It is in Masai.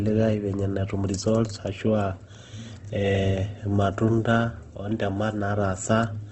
irkulikae venye netum results ashu a irmatunda o ntemat nataasa,